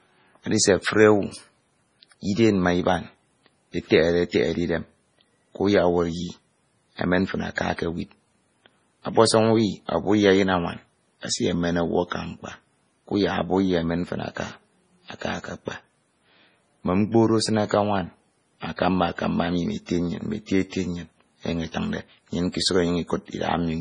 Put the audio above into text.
edi se efuri owu iden ma iban etehe etehede idem, kuyak uyi emen fin aka ekewid, okọpọsoñ uyi ọ akuye efjn anwan esimen owu aka mkpa, kuyak ubuyi emen fin aka aka ekekpa, mme mkpo do esine ke nwan akamba akamba emi ete nnyin mme ete ete nnyin enyuñ etiñde, nnyin nko isuk inyuñ ikud idahaemi nnyin